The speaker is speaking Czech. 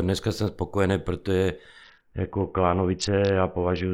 dneska jsem spokojený, protože jako Klánovice já považuji